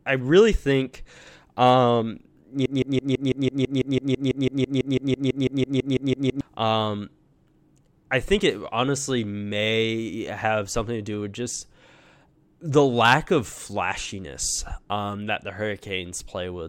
I really think um, you Um, I think it honestly may have something to do with just the lack of flashiness um, that the Hurricanes play with.